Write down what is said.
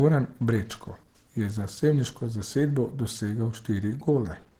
Goran Brečko je za sevniško zasedbo dosegel štiri gole.